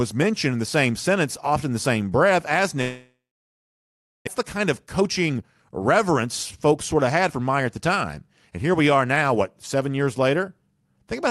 was mentioned in the same sentence, often the same breath, as Nick the kind of coaching reverence folks sort of had for Meyer at the time. And here we are now, what, seven years later? Think about